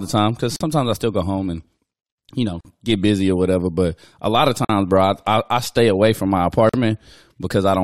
the time because sometimes I still go home and you know, get busy or whatever. But a lot of times, bro, I, I, I stay away from my apartment because I don't